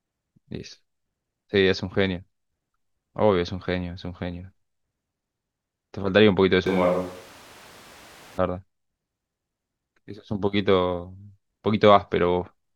Dice. Sí, es un genio. Obvio, es un genio, es un genio. Te faltaría un poquito de su humor a vos, la verdad. Eso es un poquito, un poquito áspero vos.